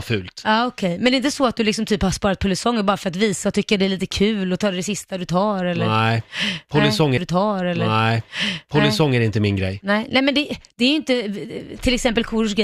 fult. Ja, okej. Men det är inte så att du liksom typ har sparat polisonger bara för att visa och tycker det är lite kul och ta det sista du tar eller? Nej, polisonger är inte min grej. Nej, nej men det, det är ju inte till exempel Korosh grej